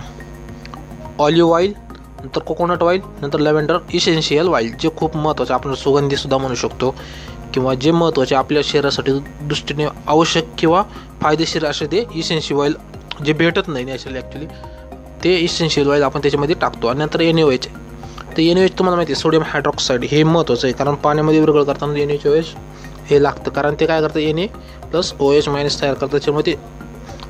olive oil नंतर coconut oil नंतर lavender essential oil जे खूप महत्त्वाचं आपण सुगंधीसुद्धा म्हणू शकतो किंवा जे महत्त्वाचे आपल्या शरीरासाठी दृष्टीने आवश्यक किंवा फायदेशीर असे ते इसेन्शियल ऑइल जे भेटत नाही नॅचरली ॲक्च्युली ते इसेन्शियल वाईज आपण त्याच्यामध्ये टाकतो आणि नंतर एन एच तर एन एच तुम्हाला माहिती आहे सोडियम हायड्रॉक्साईड हे महत्त्वाचं आहे कारण पाण्यामध्ये विरगळ करताना एन एच हे लागतं कारण ते काय करतं N A plus O H minus तयार करतात त्याच्यामध्ये